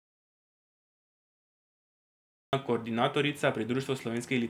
koordinatorica pri Društvu slovenskih